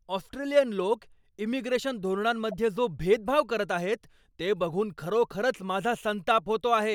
Australian लोक immigration धोरणांमध्ये जो भेदभाव करत आहेत ते बघून खरोखरच माझा संताप होतो आहे.